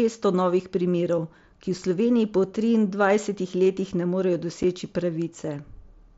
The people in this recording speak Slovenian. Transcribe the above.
šeststo novih primerov, ki v Sloveniji po triindvajsetih letih ne morejo doseči pravice.